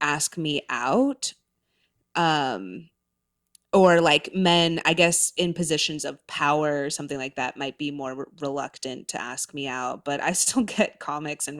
ask me out. Um, or like men, I guess, in positions of power or something like that might be more re- reluctant to ask me out. But I still get comics and